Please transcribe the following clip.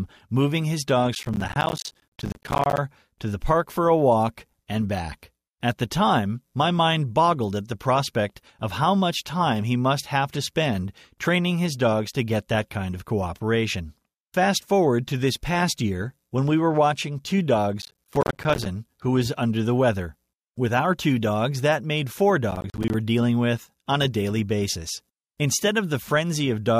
moving his dogs from the house to the car to the park for a walk and back. At the time, my mind boggled at the prospect of how much time he must have to spend training his dogs to get that kind of cooperation. Fast forward to this past year when we were watching two dogs for a cousin who was under the weather. With our two dogs, that made four dogs we were dealing with on a daily basis. Instead of the frenzy of